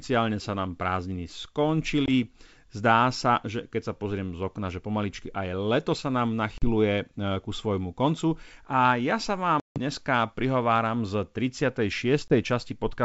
oficiálne sa nám prázdniny skončili. Zdá sa, že keď sa pozriem z okna, že pomaličky aj leto sa nám nachyluje e, ku svojmu koncu. A ja sa vám dneska prihováram z 36. časti podcastu